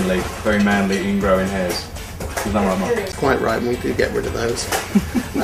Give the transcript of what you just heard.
very manly ingrowing hairs. quite right, and we do get rid of those